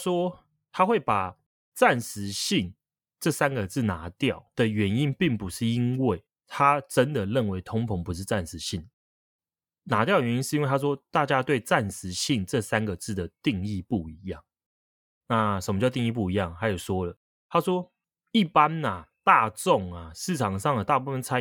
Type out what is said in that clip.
说他会把暂时性这三个字拿掉的原因，并不是因为他真的认为通膨不是暂时性，拿掉原因是因为他说大家对暂时性这三个字的定义不一样。那什么叫定义不一样？他也说了，他说一般呐大众啊市场上的大部分参